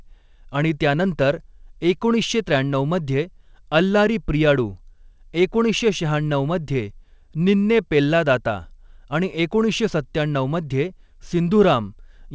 आणि त्यानंतर एकोणीसशे त्र्याण्णऊमध्ये 'अल्लारी प्रियाडू', एकोणीसशे शहाण्णऊ मध्ये 'निन्ने पेल्लादाता' आणि एकोणीसशे सत्त्याण्णऊ मध्ये 'सिंधूराम'